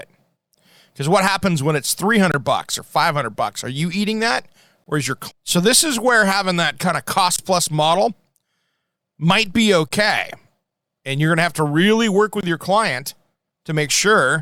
it because what happens when it's 300 bucks or 500 bucks are you eating that Where's your so this is where having that kind of cost plus model might be okay. And you're going to have to really work with your client to make sure